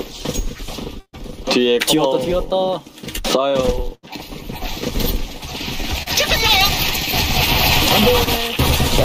뒤에 커버. 었다 뒤었다. 싸요. 안 돼.